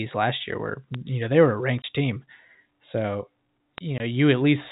last year were you know they were a ranked team, so you know, you at least